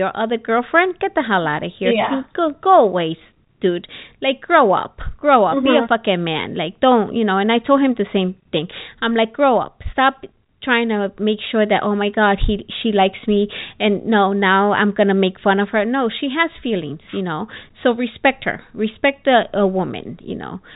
other girlfriend? Get the hell out of here. Yeah. Go go away, dude. Like grow up. Grow up. Mm-hmm. Be a mm-hmm. fucking man. Like don't, you know, and I told him the same thing. I'm like, "Grow up. Stop trying to make sure that oh my god he she likes me and no now i'm gonna make fun of her no she has feelings you know so respect her respect a, a woman you know